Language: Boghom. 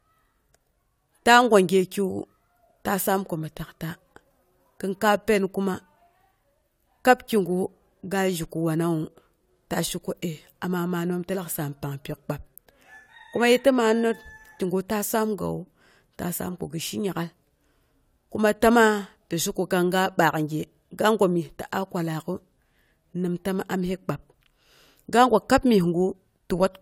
ta gwa gyekiwu ta saam kwa mi takta, kinkai pain kuma kab kigu ga zhe ko wanawe ta she ko əi, amma maanət tɨ lak saam pang pyok kpab. Kuma yii ti maanət ki gu ta saamkawu ta saam kogi she nyak'al kuma tɨma to she ko kang ga ɓaak gye ga gwa myes a kwallaak'u, nimta mi amsi kpab. Ga gwa kab myesgu tɨ wat